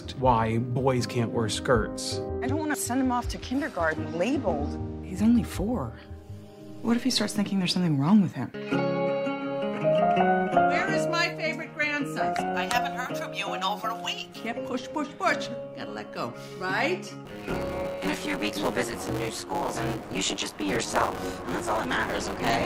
why boys can't wear skirts. I don't want to send him off to kindergarten labeled. He's only four. What if he starts thinking there's something wrong with him? Where is my favorite grandson? I haven't heard from you in over a week. Yeah, push, push, push. Gotta let go, right? In a few weeks, we'll visit some new schools, and you should just be yourself. And that's all that matters, okay?